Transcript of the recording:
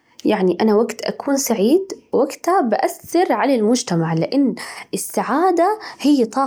يعني أنا وجت أكون سعيد وقتها بأثر على المجتمع؛ لأن السعادة هي طاقة